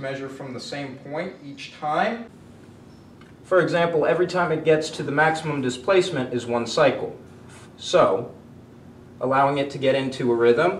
measure from the same point each time. For example, every time it gets to the maximum displacement is one cycle. So, allowing it to get into a rhythm,